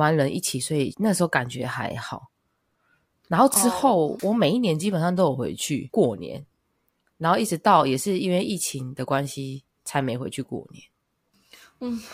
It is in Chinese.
湾人一起，所以那时候感觉还好。然后之后我每一年基本上都有回去过年，然后一直到也是因为疫情的关系才没回去过年。嗯，